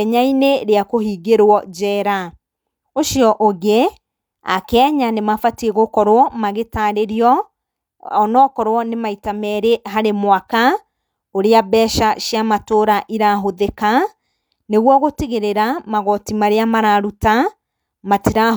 ithenya-inĩ rĩa kũhingĩrwo njera. Ũcio ũngĩ, akenya nĩ mabatiĩ gũkorwo magĩtaarĩrio o na okorwo nĩ maita merĩ harĩ mwaka, ũrĩa mbeca cia matũra irahũthĩka nĩguo gũtigĩrĩra magoti marĩa mararuta matirahũthĩka